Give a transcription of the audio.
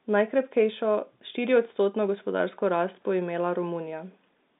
Najkrepkejšo, štiriodstotno gospodarsko rast bo imela Romunija.